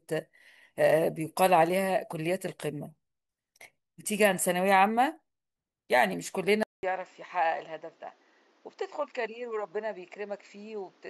آه، بيقال عليها كليات القمه بتيجي عن ثانويه عامه يعني مش كلنا بيعرف يحقق الهدف ده وبتدخل كارير وربنا بيكرمك فيه وبتس...